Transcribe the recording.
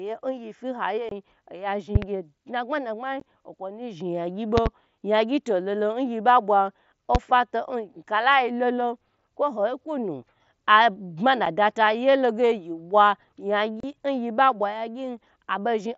yifi gheyen oya zhn gye dagbmaye dagbmaye okwo nunu zhn bo ya gyi ho lo yi ba bwa ofato ka lai lolo kwo ho kunu abmanu da tyilo ge yi bwa yagyi na ba bura ya gyi aba zhn